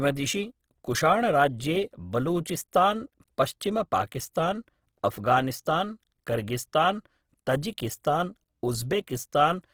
पश्चिमदिशि, कुषाणराज्ये बलूचिस्तान्, पश्चिमपाकिस्तान्, Afghanistan, Kyrgyzstan, Tajikistan, Uzbekistan